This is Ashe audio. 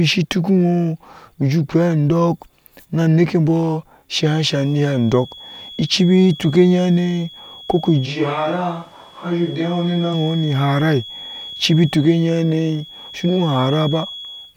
shi tuk inoujuu kpiia andok ni aneke emboo shi hasa anihi andok icibi ituk eyehane koku jii ihara haju dɛɛŋo ne nenos ni iharai icibi tuk eyehanei shunu hara baa,